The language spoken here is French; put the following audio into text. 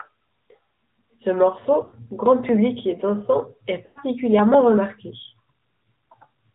Ce morceau, grand public et dansant, est particulièrement remarqué.